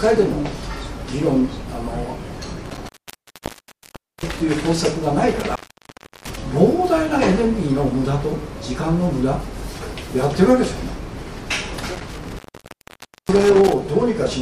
会での議論あのいう方策がないか膨大なエネルギーの無駄と時間の無駄やってるわけですよね。をどうにかし